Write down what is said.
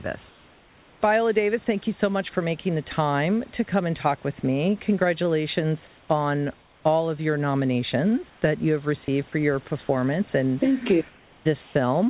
Davis. Viola Davis, thank you so much for making the time to come and talk with me. Congratulations on all of your nominations that you have received for your performance and this film.